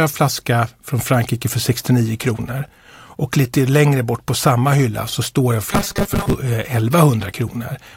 flaska från Frankrike för 69 kronor. Och lite längre bort på samma hylla så står en flaska för 1100 eh, kronor.